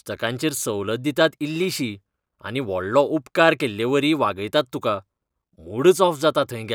पुस्तकांचेर सवलत दितात इल्लिशी, आनी व्हडलो उपकार केल्लेवरी वागयतात तुका. मूडच ऑफ जाता थंय गेल्यार.